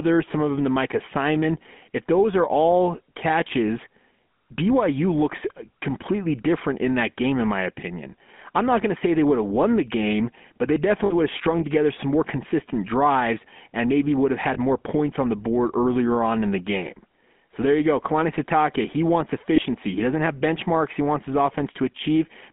others, some of them to Micah Simon. If those are all catches BYU looks completely different in that game, in my opinion. I'm not going to say they would have won the game, but they definitely would have strung together some more consistent drives and maybe would have had more points on the board earlier on in the game. So there you go. Kalani Sitake, he wants efficiency. He doesn't have benchmarks he wants his offense to achieve,